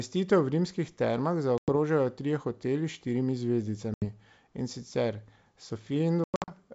Namestitev v Rimskih termah zaokrožajo trije hoteli s štirimi zvezdicami, in sicer Sofijin dvor,